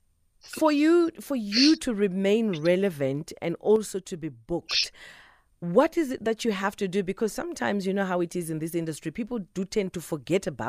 for you for you to remain relevant and also to be booked. What is it that you have to do? Because sometimes you know how it is in this industry. People do tend to forget about